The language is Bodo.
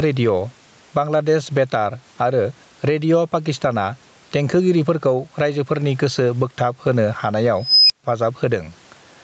रेडिय', बांग्लादेश बेतार आरो रेडिय' पाकिस्तानआ देंखोगिरिफोरखौ रायजोफोरनि गोसो बोखथाब होनो हानायाव हेफाजाब होदों,